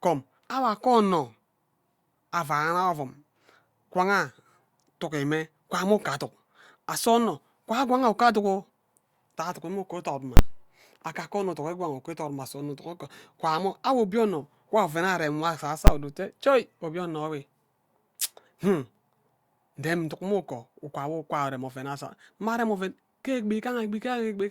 Kum awo aka onno avana ovum ngwang arh tugi mme wan mme uko aduk asa onno nwan ngwang ayo uko aduk ntak ghe aduki uko idot mma akaka onmo uduki ngwang a mme idot mma ase onno iduki awo abien o wan oven arem nwo asasa ayo obieno enwe ndim nduk mme uko ugwa nwo ugwa rem aven asai gima arem oven ke egbi igaha egbi igaha egbi